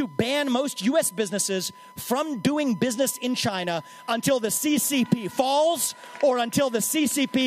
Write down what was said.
to ban most U.S. businesses from doing business in China until the CCP falls or until the CCP